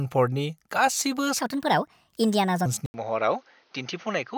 फ'र्डनि गासिबो सावथुनफोराव इन्डियाना ज'न्सनि महराव दिन्थिफुंनायखौ